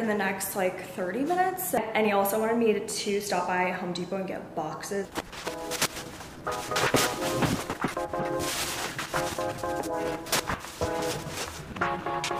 the next like 30 minutes. And he also wanted me to stop by Home Depot and get boxes.